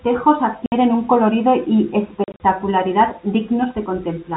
festejos adquieren un colorido y espectacularidad dignos de contemplar.